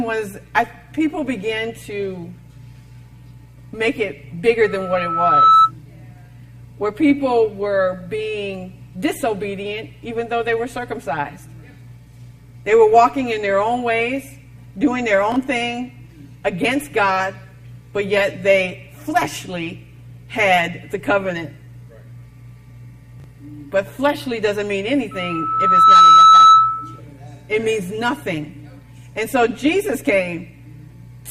was I, people began to make it bigger than what it was, where people were being disobedient even though they were circumcised. They were walking in their own ways, doing their own thing against God, but yet they fleshly had the covenant. But fleshly doesn't mean anything if it's not of the heart. It means nothing and so Jesus came